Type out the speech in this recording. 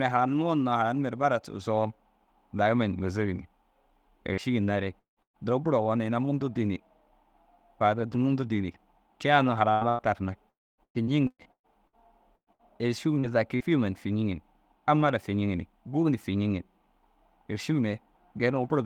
mire haranumoo hinnoo haranimer bara tigisoo dagime nigisig ni. Êrši ginna re duro bur ogon ina mundu dîi ni. Faaida mundu dîi ni kei a haranumaa ka na fiñiŋ. Êršoo mire za kefiye ma fiñiŋ ni amma na fiñiŋ bûu ni fiñiŋ ni, êršuu mire genuŋoo bur